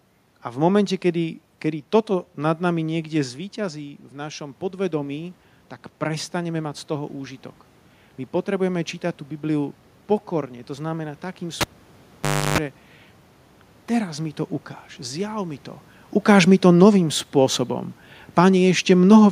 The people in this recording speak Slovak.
A v momente, kedy, kedy toto nad nami niekde zvíťazí v našom podvedomí, tak prestaneme mať z toho úžitok. My potrebujeme čítať tú Bibliu pokorne, to znamená takým Bože, teraz mi to ukáž, zjav mi to, Ukáž mi to novým spôsobom. Pane, ešte mnoho